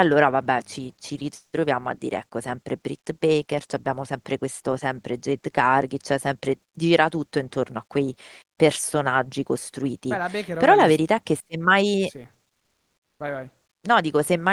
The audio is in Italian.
allora vabbè ci ci ritroviamo a dire ecco sempre Britt Baker, abbiamo sempre questo, sempre Jade Cargill, cioè sempre gira tutto intorno a quei personaggi costruiti. Beh, la Baker Però la verità è che semmai Sì. Vai vai. No, dico, semmai